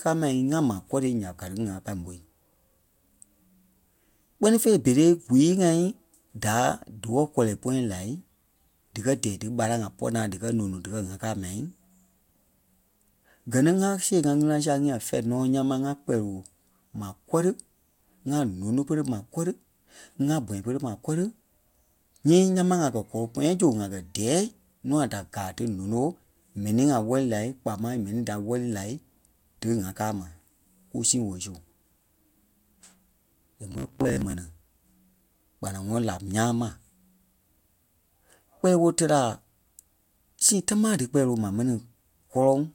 káa ma ŋa maa kɔ́ri nya ka ti ŋa pâi môi. Kpɛ́ni fêi berei gwii-ŋai da díwɔ̂ kɔlɔ pɔ̃yɛ la díkɛ dɛɛ dímaraŋ ŋai pɔ́ naa díkɛ nônoi díkɛ ŋ̀aa káa ma, gɛ ni ŋa see ŋa ŋgili-ŋa sia ǹyã fɛ̂ɛ nɔ ńyãa mȧŋ ŋa kpɛlɛɛ woo maa kɔ́ri ŋa nóno pere maa kɔ́ri, ŋa bɔ̃yɛ pere maa kɔri nyii ńyãa máŋ ŋa kɛ́ kɔlɔ pɔ̃yɛ zu ŋa kɛ̀ dɛɛ nûa da gáa dí nóno m̀ɛnii ŋa wɛ́li la kpaa máŋ m̀ɛni da wɛ̀li la díŋaa káa ma kú sii woo su. Zɛŋ ɓé kpɛlɛɛ mɛni kpanaŋɔɔ la ńyãa ma. Kpɛlɛɛ woo téla sii támaa dí kpɛlɛɛ woo maa mɛni kɔ́lɔŋ